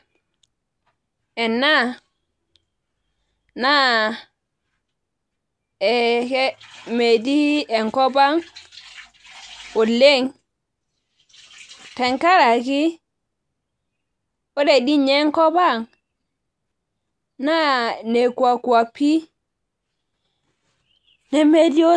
ena naa metii enkopang oleng tenkaraki ore diininye enkopang naa nekwa kwapi nemetii